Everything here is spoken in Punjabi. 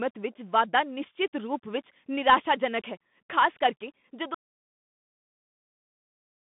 ਕੀਮਤ ਵਿੱਚ ਵਾਧਾ ਨਿਸ਼ਚਿਤ ਰੂਪ ਵਿੱਚ ਨਿਰਾਸ਼ਾਜਨਕ ਹੈ, ਖ਼ਾਸ ਕਰਕੇ ਜਦੋਂ